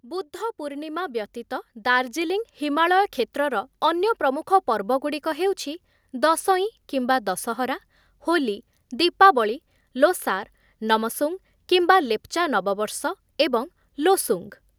ବୁଦ୍ଧ ପୂର୍ଣ୍ଣିମା ବ୍ୟତୀତ ଦାର୍ଜିଲିଂ ହିମାଳୟ କ୍ଷେତ୍ରର ଅନ୍ୟ ପ୍ରମୁଖ ପର୍ବଗୁଡ଼ିକ ହେଉଛି ଦଶଇଁ କିମ୍ବା ଦଶହରା, ହୋଲି, ଦୀପାବଳି, ଲୋସାର, ନମସୁଙ୍ଗ କିମ୍ବା ଲେପଚା ନବବର୍ଷ, ଏବଂ ଲୋସୁଙ୍ଗ